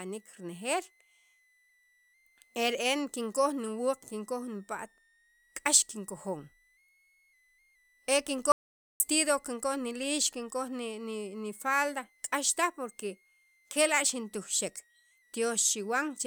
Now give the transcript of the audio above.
rib'anik renejel ere'en kinkoj niwuuq kinkoj nipa't k'ax kinkojon e kinkoj nivestido kinkoj liliix kinkoj nifalda k'axtaj porque kela' xintujxek tyoox chiwan che